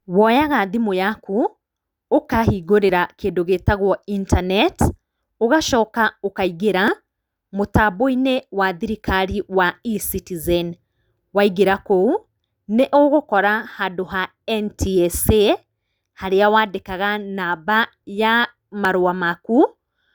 Woyaga thimũ yaku, ũkahingũrĩra kĩndũ gĩtagwo intaneti, ũgacoka ukaingĩra mũtambo-inĩ wa thirikari wa E-Citizen, waingĩra kũu, nĩ ũgũkora handũ ha NTSA, harĩa wandĩkaga namba ya marũa maku,